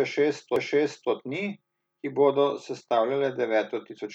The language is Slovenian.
šest stotnij, ki bodo sestavljale deveto